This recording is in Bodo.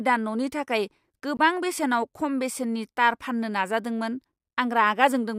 गोदान न'नि थाखाय गोबां बेसेनाव खम बेसेननि तार फान्नो नाजादोंमोन, आं रागा जोंदोंमोन।